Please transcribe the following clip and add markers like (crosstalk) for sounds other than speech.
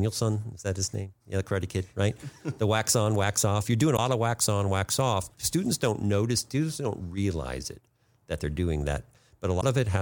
Daniel-san, is that his name? Yeah, the Karate Kid, right? (laughs) the wax on, wax off. You're doing lot of wax on, wax off. Students don't notice, students don't realize it that they're doing that. But a lot of it has